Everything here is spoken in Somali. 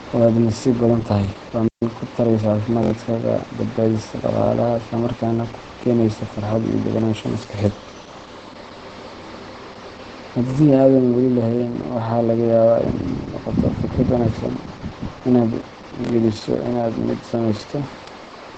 waad nasiib badan tahay. Waa meel ku taraysa caafimaadkaaga, badbaadisa dhaqaalaha, isla markaana kuu keenaysa farxad iyo degganaansho maskaxeed. Haddii aadan wali lahayn, waxaa laga yaabaa inay noqoto fikrad wanaagsan inaad tixgeliso in aad mid sameysato